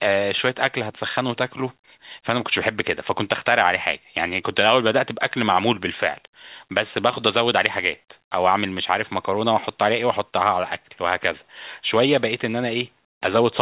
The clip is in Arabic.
آه، شويه اكل هتسخنه وتاكله فانا ما كنتش بحب كده فكنت اخترع عليه حاجه يعني كنت الاول بدات باكل معمول بالفعل بس باخد ازود عليه حاجات او اعمل مش عارف مكرونه واحط عليها ايه واحطها على الاكل وهكذا شويه بقيت ان انا ايه ازود